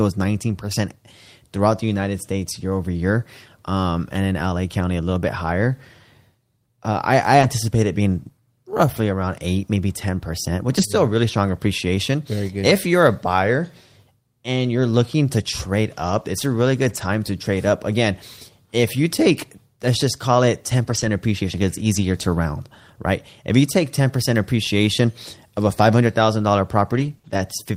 was 19% throughout the United States year over year um, and in LA County a little bit higher. Uh, I, I anticipate it being roughly around eight, maybe ten percent, which is still a really strong appreciation. Very good. If you're a buyer and you're looking to trade up, it's a really good time to trade up. Again, if you take let's just call it ten percent appreciation because it's easier to round, right? If you take ten percent appreciation of a five hundred thousand dollar property, that's fifty